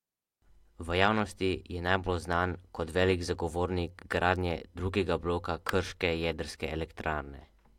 V javnosti je najbolj znan kot velik zagovornik gradnje drugega bloka krške jedrske elektrarne.